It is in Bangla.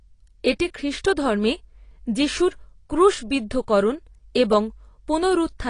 এটি খ্রিষ্টধর্মে যীশুর ক্রুশবিদ্ধকরণ এবং পুনরুত্থানের